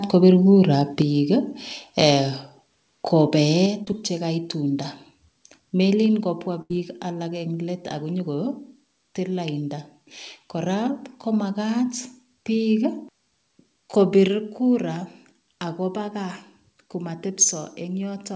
kobir Kura biik eeh kobee tukuk chekaitunda, meleen kobwaa biik alak en leet akonyo kotil lainda, kora komakat biik kobir kura ak koba kaa komotebso eng' yoton